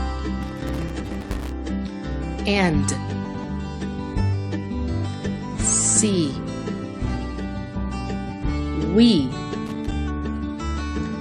and see we